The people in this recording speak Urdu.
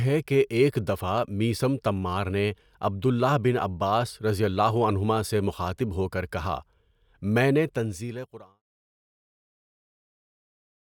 ہے کہ ایک دفعہ میثم تَمّار نے عبد اللہ بن عباس رضی اللہ عنہُما سے مخاطب ہو کر کہا، میں نے تنزیلِ قرآن امام علی سے سیکھی اور امام